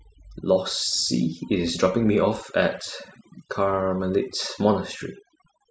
Lossie IS dropping Me off At Carmelite Monastery